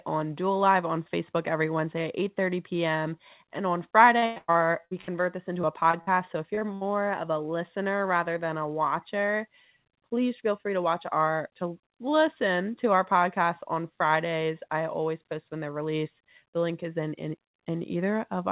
on Dual Live on Facebook every Wednesday at 8:30 p.m. And on Friday, our we convert this into a podcast. So if you're more of a listener rather than a watcher, please feel free to watch our to listen to our podcast on Fridays. I always post when they're released. The link is in in, in either of